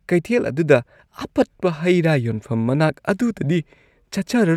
ꯀꯩꯊꯦꯜ ꯑꯗꯨꯗ ꯑꯄꯠꯄ ꯍꯩ-ꯔꯥ ꯌꯣꯟꯐꯝ ꯃꯅꯥꯛ ꯑꯗꯨꯗꯗꯤ ꯆꯠꯆꯔꯔꯣꯢ꯫